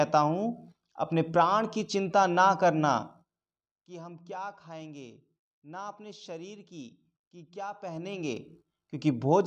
कहता हूँ अपने प्राण की चिंता ना करना कि हम क्या खाएंगे ना अपने शरीर की कि क्या पहनेंगे क्योंकि भोजन